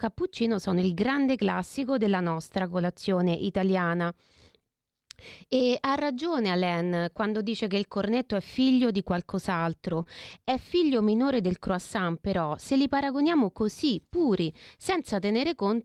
cappuccino sono il grande classico della nostra colazione italiana. E ha ragione Alain quando dice che il cornetto è figlio di qualcos'altro. È figlio minore del croissant, però, se li paragoniamo così, puri, senza tenere conto